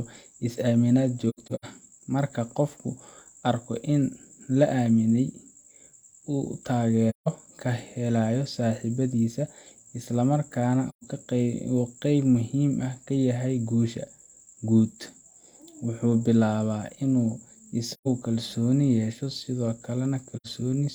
is aaminaad joogto ah. Marka qofku arko in la aaminsan yahay, uu taageero ka helayo saaxiibadiis, isla markaana qeyb muhiim ah ka yahay guusha guud, wuxuu bilaabaa in uu isagu kalsooni yeesho sidoo kalena kalsooni